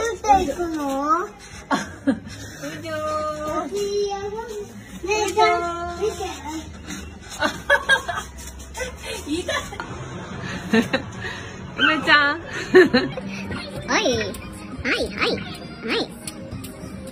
ていくのちゃん、見て。梅 ちゃん。はい。はい、はい。はい。